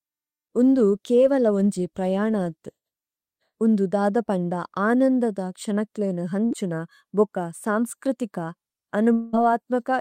ഒംദു കേവല ഒംജി പ്രയാണാദ്ദു। ഒംദു ദാദപണ്ഡ ആനംദദ ക്ഷനക്ലേനു ഹംചുന ബക്ക സംസ്കര്തിക അനുഭാവാത്നക